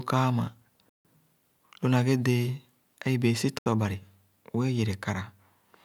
kaa ãmã lu na ghe déé, ibẽẽ si tɔ-bari é wẽẽ yere kara